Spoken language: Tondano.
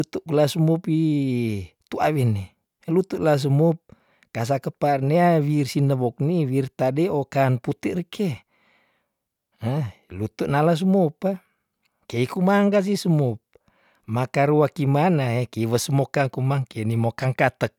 bula sumo pi tuawin ne pelu tula sumop kasa kepar neawir sinewok wir tade oka anputi reke "heh" lute nala sumopa kei kumangga si sumop makarua kimanae kiwe sumoka kumang keni mokang katekela